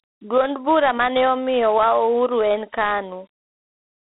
Duond bura mane omiyo wa ouru en KANU